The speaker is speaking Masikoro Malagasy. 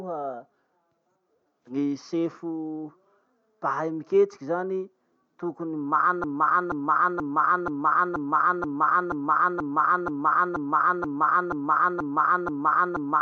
gny sefo mpahay miketriky zany tokony mana